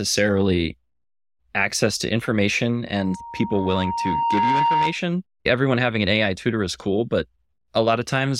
necessarily access to information and people willing to give you information. Everyone having an AI tutor is cool, but a lot of times